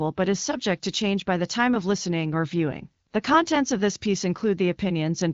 but is subject to change by the time of listening or viewing. The contents of this piece include the opinions and